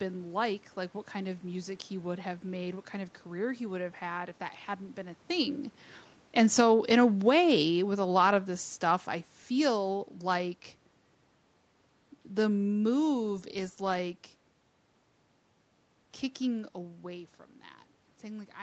been like, like what kind of music he would have made, what kind of career he would have had if that hadn't been a thing. And so, in a way, with a lot of this stuff, I feel like the move is like kicking away from that and saying like i